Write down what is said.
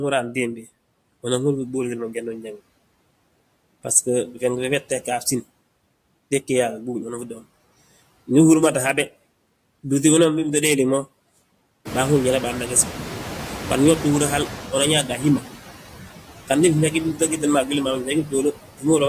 húri antimbi, unan húri giɓúul gilli jandu uyeeŋ ma. Bbasgo fyeeŋnde fe, fee tteg ga a bsín, fee gge a giɓúul unan fi dooŋ; Ndu uhúrmate habe, blúŧi bito déeli mo, banhúri njali ma baan megesi bi. Bari ndi ho ti húri hal, unan yaata a hí ma, ganti fñege bito gitili mo a gwilin baa ma. Fñegi fduulu, fi ma húri yaa